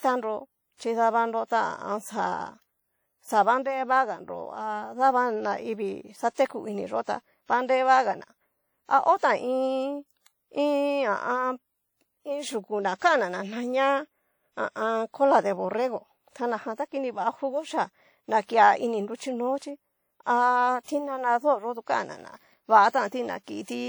nro chi dananro ta ha a an. xa, xavanre vaganro ha dava naivii xa teku iniyó tá va nrevagana, a otan iin, iin, ha a an iin yuku na kana ná na nania ha a an. cola de borrego, ta na jan ta kini va jugo xhía, na kia ini nruchinó chí há ti nanadóyo tu kana vatanti na kiti